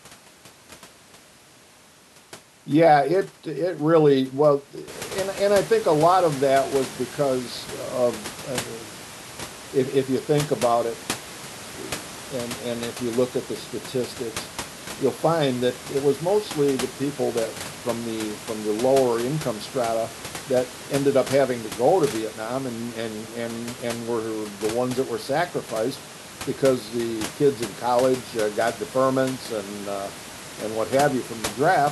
Yeah, it it really well, and and I think a lot of that was because of uh, if if you think about it, and and if you look at the statistics, you'll find that it was mostly the people that from the from the lower income strata that ended up having to go to Vietnam and and and and were the ones that were sacrificed because the kids in college uh, got deferments and uh, and what have you from the draft.